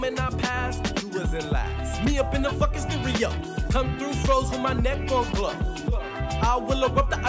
Moment I passed, you was in last. Me up in the the Rio. Come through froze with my neck on glove. I will erupt the